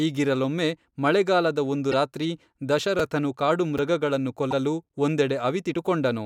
ಹೀಗಿರಲೊಮ್ಮೆ ಮಳೆಗಾಲದ ಒಂದು ರಾತ್ರಿ ದಶರಥನು ಕಾಡುಮೃಗಗಳನ್ನು ಕೊಲ್ಲಲು ಒಂದೆಡೆ ಅವಿತಿಟ್ಟು ಕೊಂಡನು